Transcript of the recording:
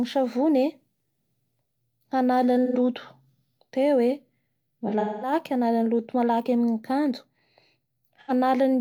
moa zay maro ny raha ilay azy ao i hanamboara tegna mofo mamy, ao i